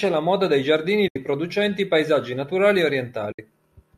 la moda dei giardini riproducenti i paesaggi naturali orientali.